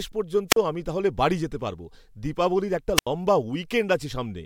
পর্যন্ত আমি তাহলে বাড়ি যেতে পারবো। দীপাবলীর একটা লম্বা উইকেণ্ড আছে সামনে।